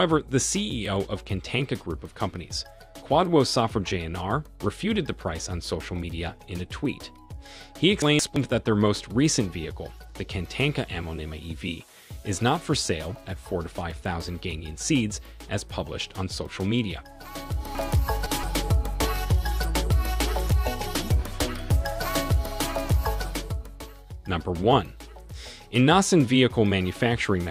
However, the CEO of Kantanka Group of Companies, Kwadwo Safo JNR, refuted the price on social media in a tweet. He explained that their most recent vehicle, the Kantanka Amonema EV, is not for sale at 4 to 5,000 Ghanaian cedis as published on social media. Number 1. Innoson Vehicle Manufacturing